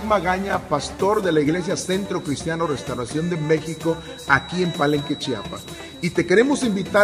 Magaña, pastor de la Iglesia Centro Cristiano Restauración de México, aquí en Palenque, Chiapas. Y te queremos invitar